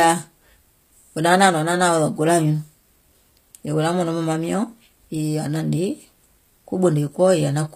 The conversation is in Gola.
wò naaŋ naȧŋ nɔ̀ŋ wò naŋ naȧŋ nɔ̀ŋ gòlȧ nyuuŋ, yèè wò naŋ mɔ̀nɔ̀ŋ mȧmaŋ miɔ̀ŋ yèè ȧŋ naŋ hnè ko ɓònèèkɔɔ̀ yèè ȧŋ naŋ